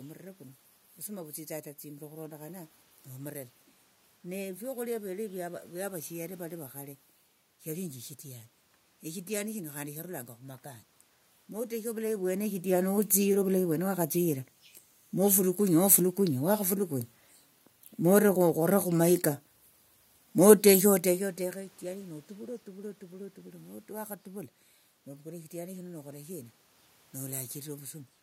omurere kuno ovusuma vutsitsatsa tsimbiro okhurondokhana nomurere ne fiokhulia fiali vyava avashiere vali vakhali shalinji shitiani eshitiani shino khandi sharulanga khumakanda moteshe ovulayi vwene eshitiani otsiyire ovulayi vwene wakhatsiyira mofulukunye ofulukunye wakhafulukunya morekhu orekhumaika moteshe oteshe oteshe eshitiani shino otuvule otuvule otuvule otuvule wakhatuvula novukula eshitiani shino nokhola shina nolachiraa ovusuma